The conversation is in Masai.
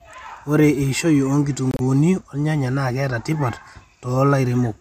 ore eishoi oonkitunkuuni olnyanya na keeta tipat toolairemok